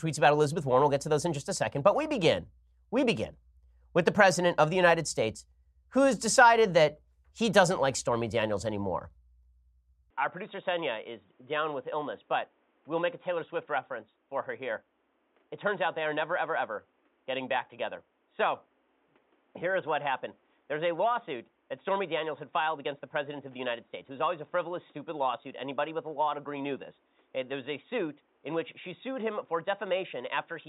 tweets about Elizabeth Warren. We'll get to those in just a second. But we begin. We begin with the President of the United States, who has decided that he doesn't like Stormy Daniels anymore. Our producer, Senya, is down with illness, but we'll make a Taylor Swift reference for her here. It turns out they are never, ever, ever getting back together. So here is what happened there's a lawsuit that Stormy Daniels had filed against the President of the United States. It was always a frivolous, stupid lawsuit. Anybody with a law degree knew this. And eh, there was a suit in which she sued him for defamation after